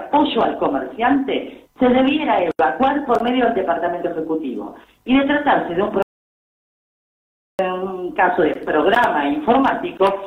apoyo al comerciante, se debiera evacuar por medio del Departamento Ejecutivo. Y de tratarse de un un caso de programa informático,